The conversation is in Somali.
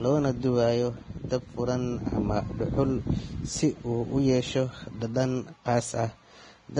loona dubaayo dab furan ama dhuxul si uu u yeesho dhadhan qaas ah.